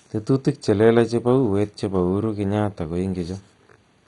Tetutik chelelach chebo uwet chebo Uhuru Kenyatta ko ingicho